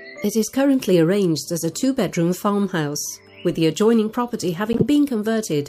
It is currently arranged as a two-bedroom farmhouse, with the adjoining property having been converted